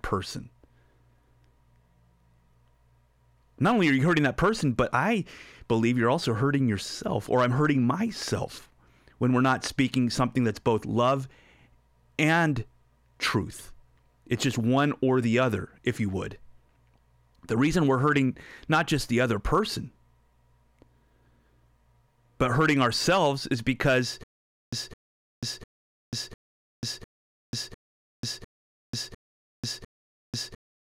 person. Not only are you hurting that person, but I believe you're also hurting yourself, or I'm hurting myself when we're not speaking something that's both love and truth. It's just one or the other, if you would. The reason we're hurting not just the other person, but hurting ourselves is because